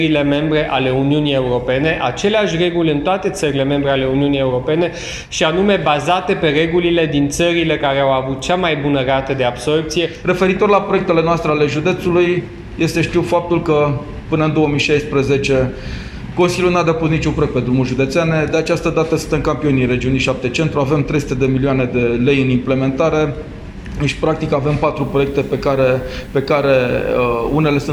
membre ale Uniunii Europene, aceleași reguli în toate țările membre ale Uniunii Europene și anume bazate pe regulile din țările care au avut cea mai bună rată de absorpție. Referitor la proiectele noastre ale județului, este știu faptul că până în 2016 Consiliul n-a depus niciun proiect pe drumul județeane, de această dată suntem campionii regiunii 7 centru, avem 300 de milioane de lei în implementare, deci, practic, avem patru proiecte pe care, pe care uh, unele sunt